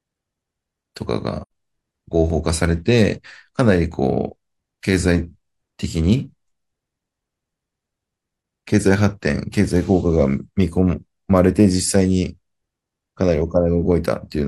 とかが合法化されて、かなりこう、経済的に、経済発展、経済効果が見込まれて、実際にかなりお金が動いたっていう